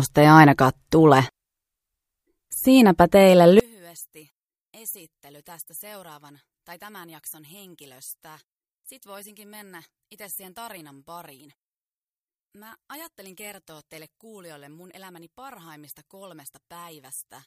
musta ei ainakaan tule. Siinäpä teille lyhyesti esittely tästä seuraavan tai tämän jakson henkilöstä. Sitten voisinkin mennä itse siihen tarinan pariin. Mä ajattelin kertoa teille kuulijoille mun elämäni parhaimmista kolmesta päivästä,